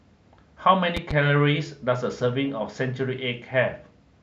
how many calories does a serving of Century Egg have